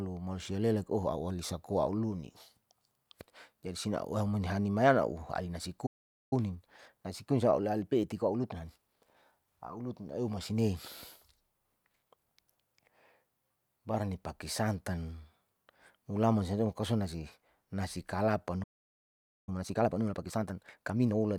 mausia lelek oh a'u alisa koa auluni jadi sina a'u uahani mayana a'u ali nasikung, nasi kuning sia a'u lali patiko a'u lutun a'u lutun oh masine baran nipaki santan mulama sia koso nasi kala numa sinapaki santan kamino olat